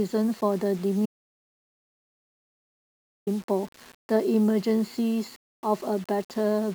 reason for the demise simple the emergence of A better